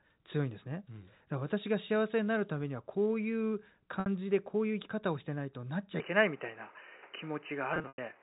強いんですね、うん、だから私が幸せになるためにはこういう感じでこういう生き方をしてないとなっちゃいけないみたいな気持ちがあるので